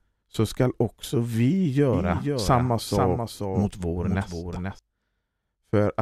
så skall också vi göra samma sak mot vår nästa. För